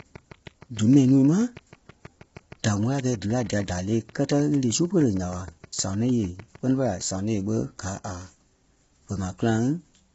dímɛi nuu ma da wɛ̀li a gɛɛ di lí a dia daa lee kɛ́tɛ ɣele su pere nya ɓa Sanɔye kpɛ́ni fêi la Sanɔye ɓé gaa a boi-ma clan